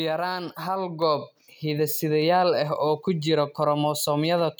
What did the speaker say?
yaraan hal goob hidde-sidayaal ah oo ku jira koromosoomyada